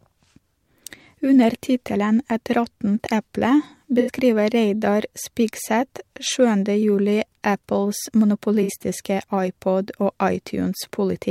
Under tittelen «Et råttent eple» beskriver Reidar Spigseth 7. juli Apples monopolistiske iPod- og iTunes-politikk.